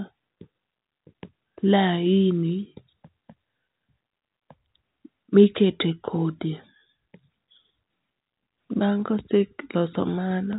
laini mikete e kodhi, bang' ka oseloso mano